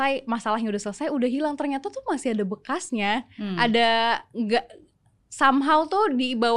masalahnya udah selesai udah hilang ternyata tuh masih ada bekasnya hmm. ada nggak somehow tuh di bawah